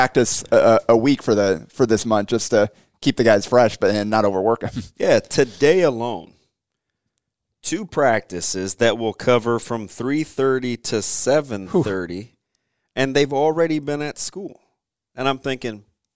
practice a, a week for the for this month just to keep the guys fresh, but and not overwork them. Yeah, today alone, two practices that will cover from three thirty to seven thirty, and they've already been at school. And I'm thinking,